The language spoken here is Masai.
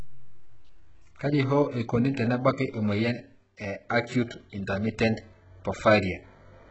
Kaji hoo eikoni tenebaki emoyian e acute intermittent porphyria (AIP)?